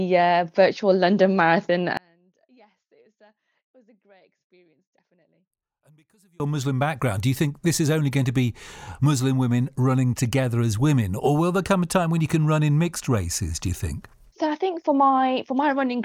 uh, virtual London Marathon. And yes, it was, a, it was a great experience, definitely. And because of your Muslim background, do you think this is only going to be Muslim women running together as women? Or will there come a time when you can run in mixed races, do you think? So I think for my for my running